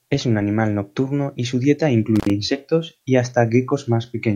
Es un animal nocturno y su dieta incluye insectos y hasta geckos más